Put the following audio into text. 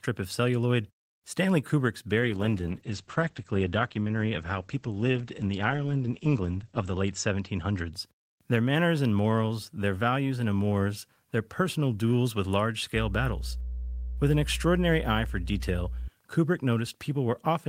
strip of celluloid, Stanley Kubrick's Barry Lyndon is practically a documentary of how people lived in the Ireland and England of the late 1700s. Their manners and morals, their values and amours, their personal duels with large scale battles. With an extraordinary eye for detail, Kubrick noticed people were often